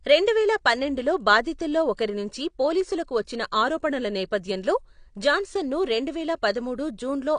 రెండువేల పన్నెండులో బాధితుల్లో ఒకరి నుంచి పోలీసులకు వచ్చిన ఆరోపణల నేపథ్యంలో జాన్సన్ను రెండువేల పదమూడు జూన్లో